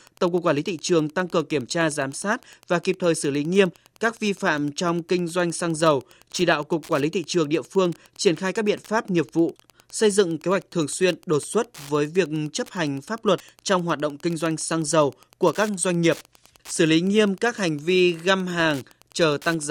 Tổng cục Quản lý thị trường tăng cường kiểm tra giám sát và kịp thời xử lý nghiêm các vi phạm trong kinh doanh xăng dầu, chỉ đạo Cục Quản lý thị trường địa phương triển khai các biện pháp nghiệp vụ xây dựng kế hoạch thường xuyên đột xuất với việc chấp hành pháp luật trong hoạt động kinh doanh xăng dầu của các doanh nghiệp, xử lý nghiêm các hành vi găm hàng, chờ tăng